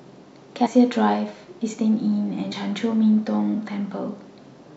Cassia Drive Istay Inn and Chan Chor Min Tong Temple